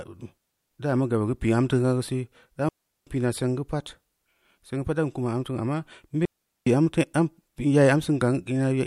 ehh da’a mə gaba da’a da’a ma gaba gə pii am ta gə sé da’a pin na’a senga pa’at senga pa’at da’an kuma am to’o amma mbe pi’i an te am pi’i ya’a am sən ka’an ga ina’a nyerri